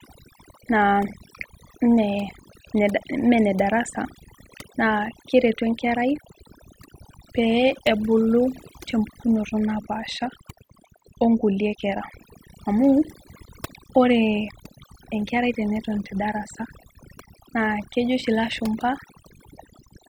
naa ime ime ine darasa naa keretu enkerai pee ebulu tempukunoto napasha onkulie kera amu ore enkerai teneton te darasa naa kejo oshi ilashumpa